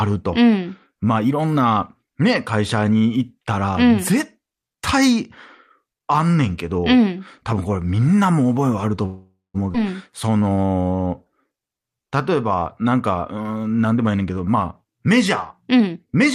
ると。うん、まあ、いろんな、ね、会社に行ったら、絶対、あんねんけど、うん、多分これみんなも覚えはあると思うその例えばなんかうん何でもえねんけどまあメジャーうん、メジ